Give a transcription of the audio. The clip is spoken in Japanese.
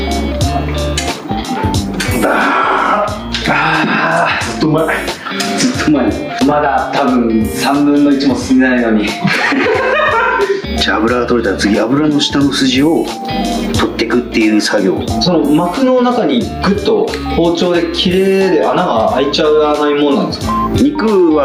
ああずっとうまいずっとうまいまだ多分3分の1も進んでないのに じゃあ油が取れたら次油の下の筋を取っていくっていう作業その膜の中にグッと包丁で切れで穴が開いちゃうないもんなんですか肉は